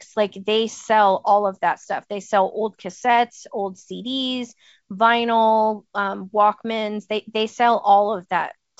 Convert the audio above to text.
Like they sell all of that stuff. They sell old cassettes, old CDs, vinyl, um, Walkmans. They they sell all of that